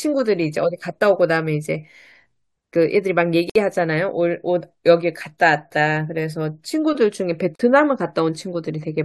친구들이 이제 어디 갔다 오고 나면 이제 그 애들이 막 얘기하잖아요. 올, 올 여기 갔다 왔다. 그래서 친구들 중에 베트남을 갔다 온 친구들이 되게